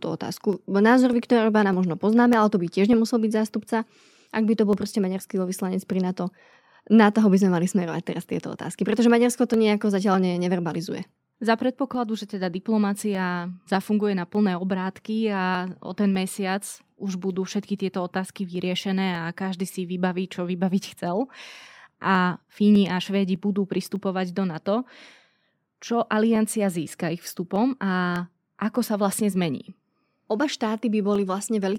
túto otázku. Názor Viktora Orbána možno poznáme, ale to by tiež nemusel byť zástupca ak by to bol proste maďarský veľvyslanec pri NATO, na toho by sme mali smerovať teraz tieto otázky, pretože Maďarsko to nejako zatiaľ ne, neverbalizuje. Za predpokladu, že teda diplomácia zafunguje na plné obrátky a o ten mesiac už budú všetky tieto otázky vyriešené a každý si vybaví, čo vybaviť chcel a Fíni a Švédi budú pristupovať do NATO, čo aliancia získa ich vstupom a ako sa vlastne zmení. Oba štáty by boli vlastne veľkým